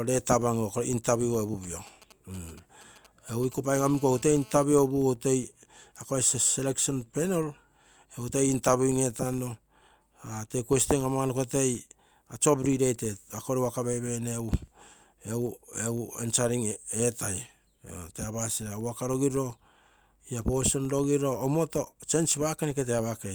letter apagom, ako interview rogupio. egu iko paigami egu toi interview ee upugu egu toi akoi selection panel egu toi interview etamno tee question amano ko toi job relate akogere waka peipeine egu answering etaio tee apasi. Ro ia waka rogiro change pake npoke toi apakei